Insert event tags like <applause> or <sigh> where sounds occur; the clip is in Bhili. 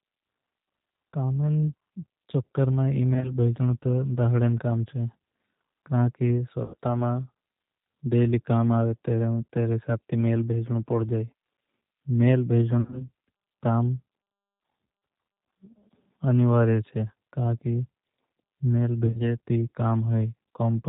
कामन <hesitation> चक्कर माई इमेल भेजन तो। दाहडेन काम छे सबता मा देली काम आवे तेरे साप ती। मेल भेजन पड़ जाई मेल भेजन काम। <hesitation> अनिवारे छे मेल भेजे ती काम है कंपनियों